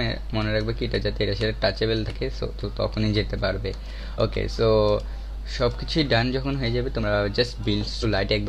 মনে রাখবে কি এটা যাতে এটার সাথে টাচেবেল থাকে সো তো তখনই যেতে পারবে ওকে সো সব কিছুই ডান যখন হয়ে যাবে তোমরা জাস্ট বিলস লাইট একবার